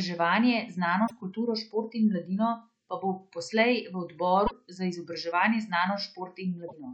izobraževanje, znanost, kulturo, šport in mladino pa bo poslej v odbor za izobraževanje, znanost, šport in mladino.